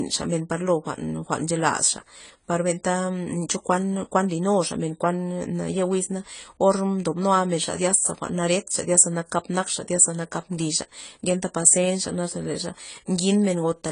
men par lo jwa'n nchelazxa par benta chokuan nlynu xamen kuan na ye wiz or ndobnuamen zyasa na kap nakxa zyaza kap nlixa ngenta pazenxa na ze lexa ngi'n men gota